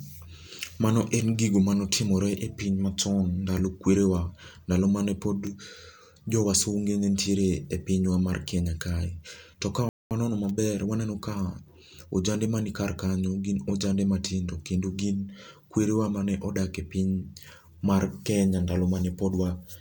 mano en gigo ma ne otimore e piny ma chon ndalo kwerewa .Ndalo mane pod jo wasunge ne nitiere e pinywa mar Kenya kae to ka wanono ma ber waneno ka ojande ma nikar kanyo gin ojande matindo kendo gin kwerewa mane odak e piny mar Kenya ndalo mane pod wa